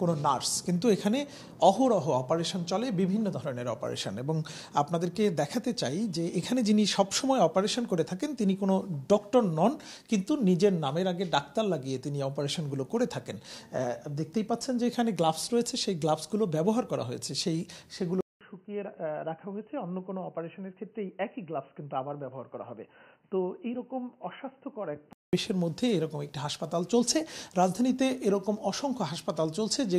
কোনো নার্স কিন্তু এখানে অহরহ অপারেশন চলে বিভিন্ন ধরনের অপারেশন এবং আপনাদেরকে দেখাতে চাই যে এখানে যিনি সবসময় অপারেশন করে থাকেন তিনি কোনো ডক্টর নন কিন্তু নিজের নামের আগে ডাক্তার লাগিয়ে তিনি অপারেশনগুলো করে থাকেন দেখতেই পাচ্ছেন যে এখানে গ্লাভস রয়েছে সেই গ্লাভসগুলো ব্যবহার করা হয়েছে সেই সেগুলোকে শুকিয়ে রাখা হয়েছে অন্য কোনো অপারেশনের ক্ষেত্রে এই একই গ্লাভস কিন্তু আবার ব্যবহার করা হবে তো এইরকম অস্বাস্থ্যকর এক পরিবেশের মধ্যে এরকম একটি হাসপাতাল চলছে রাজধানীতে এরকম অসংখ্য হাসপাতাল চলছে